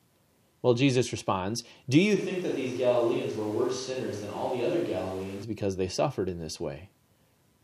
Well, Jesus responds Do you think that these Galileans were worse sinners than all the other Galileans because they suffered in this way?